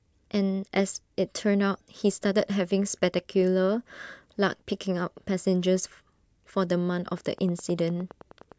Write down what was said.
and as IT turned out he started having spectacular luck picking up passengers for the month of the incident